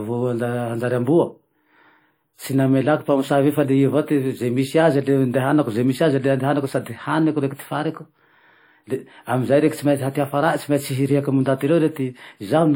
manjary amboa, tsy manelako pamosavy iny fa le i avao te ze misy aze le andehanako, ze misy aze le andehanako sady haniko reke tifariko, le amezay reke tsy maintsy ty hafarany tsy maintsy hireake amy ndaty reo re ty, zaho